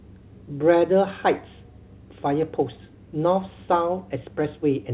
Braddell Heights Fire Post North South Expressway